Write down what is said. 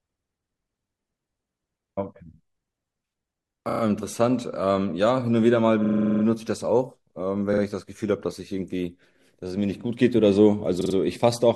Ah, Interessant. Ähm, ja, hin und wieder mal benutze ich das auch, ähm, wenn ich das Gefühl habe, dass ich irgendwie, dass es mir nicht gut geht oder so. Also ich faste auch